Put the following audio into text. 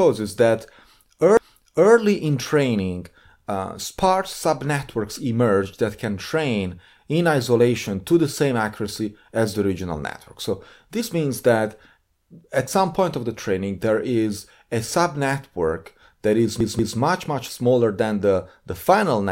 that early in training, uh, sparse subnetworks emerge that can train in isolation to the same accuracy as the original network. So this means that at some point of the training, there is a subnetwork that is much much smaller than the the final